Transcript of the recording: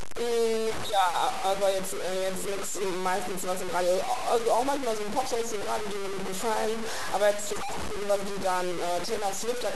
mm, ja, aber jetzt, äh, jetzt nichts meistens was im Radio. Also auch manchmal so Popsongs, die im Radio, die mir gut gefallen. Aber jetzt zum Beispiel sowas wie dann äh, Taylor Swift, da